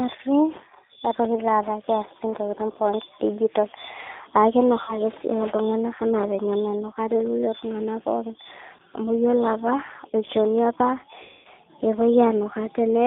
natii, etaa oshi keasi intokiti pooki digital. Aa kinukaa si iyiok iltung'anak anaa ene nukaa iltun'ganak pooki. Amu iyiolo apa, olchoni apa epuoi aanukaa tenee